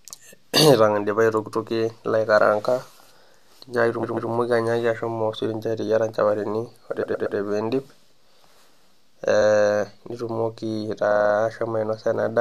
ore indipa aitokitokie nilo aikaraanka nitumoki siininche ashomo ateyiera nchapatini ore pee indip nitumoki taa ashomo ainosa ena